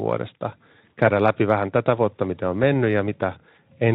vuodesta. Käydään läpi vähän tätä vuotta, miten on mennyt ja mitä ensi